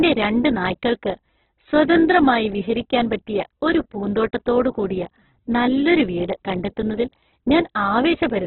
രണ്ട് നായ്ക്കൾക്ക് സ്വതന്ത്രമായി വിഹരിക്കാൻ പറ്റിയ ഒരു പൂന്തോട്ടത്തോടുകൂടിയ നല്ലൊരു വീട് കണ്ടെത്തുന്നതിൽ ഞാൻ ആവേശഭരിതനാണ്.